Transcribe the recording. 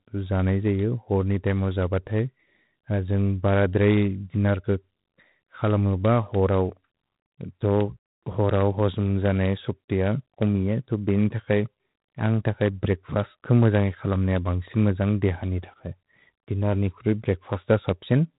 जन इउ, होर् नि तैमौ जबते, जन्ग् बरद्रे दिनर्क खलमु ब होरौ। तो होरौ होजुम् जन इउ सुब्तेअ, कुमि ए, तो बेने तखै, अन्ग् तखै ब्रेक्फस् के म जन्ग् इउ खलम् न बन्ग्सिन् म जन्ग् देहनि तखै। दिनर्निकुरु ब्रेक्फस् त सुब्छेन्